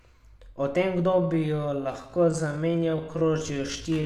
O tem, kdo bi jo lahko zamenjal, krožijo štiri